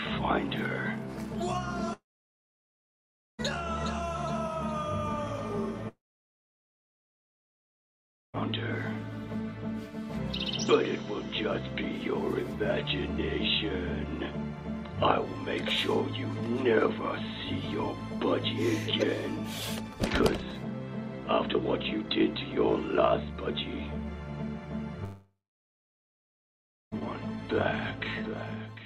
find her. Why? No! found her, but it will just be your imagination. I will make sure you never see your buddy again. Because after what you did to your last budgie. one back. back.